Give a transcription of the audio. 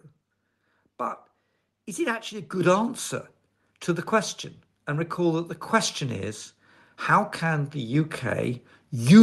but is it actually a good answer to the question? And recall that the question is how can the UK